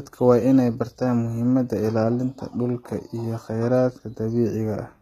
Dadka waa in ay bartaan muhiimada ilaalinta dhulka iyo kheyraadka dabiiciga ah.